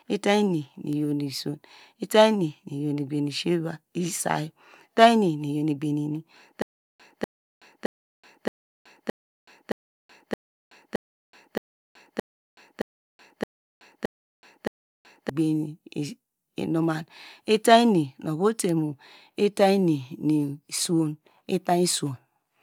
itany ini nu iyow nu ini itany ini nu iyow nu suwōn, itany ini nu iyow nu ini nu iyow nu inuman, itany ini nu ovu ōte mu itany ini nu sūwon itany sūwōn.